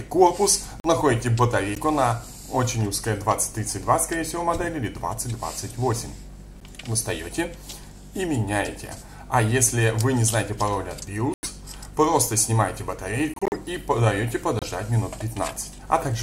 корпус, находите батарейку на очень узкая 2032, скорее всего, модель, или 2028. Достаете и меняете. А если вы не знаете пароль от BIOS, Просто снимаете батарейку и подаете подождать минут 15. А также